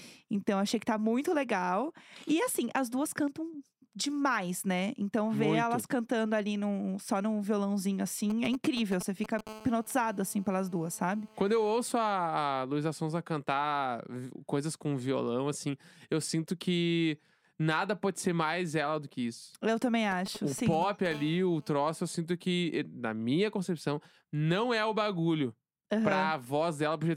Então, achei que tá muito legal. E assim, as duas cantam demais, né? Então ver Muito. elas cantando ali num, só num violãozinho assim é incrível. Você fica hipnotizado assim pelas duas, sabe? Quando eu ouço a, a Luísa Sonza cantar coisas com violão, assim, eu sinto que nada pode ser mais ela do que isso. Eu também acho. O sim. pop ali, o troço, eu sinto que, na minha concepção, não é o bagulho. Uhum. Pra voz dela, pro jeito